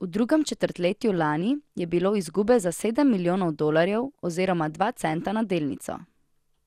V drugem četrtletju lani je bilo izgube za sedem milijonov dolarjev oziroma dva centa na delnico.